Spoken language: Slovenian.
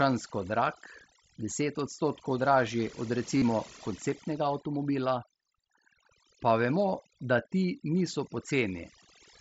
strašansko drag, deset odstotkov dražji od recimo konceptnega avtomobila, pa vemo, da ti niso poceni.